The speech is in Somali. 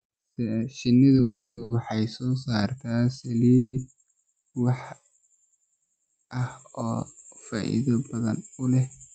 Shinnidu waxay soo saartaa saliid waxy ah oo faa'iido badan u leh